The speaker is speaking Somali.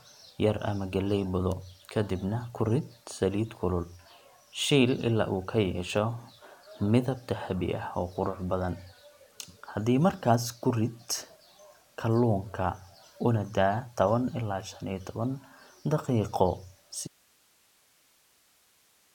yar ama galley budo, kadibna ku rid saliid kulul. Shiil ilaa uu ka yeesho midab dahabi ah oo qurux badan. Haddii aad rabto kalluun maraq ah, basasha iyo yaanyo shiil, ku dar toonta iyo xawaashka, markaas ku rid kalluunka una daa tawan ilaa iyo shan iyo tawan daqiiqo si